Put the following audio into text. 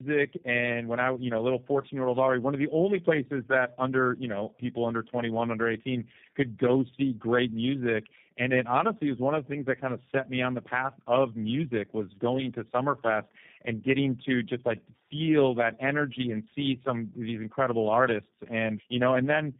music. And when I, you know, little 14 year old Ari, one of the only places that under, you know, people under 21, under 18 could go see great music. And it honestly was one of the things that kind of set me on the path of music was going to Summerfest and getting to just like feel that energy and see some these incredible artists. And, you know, and then,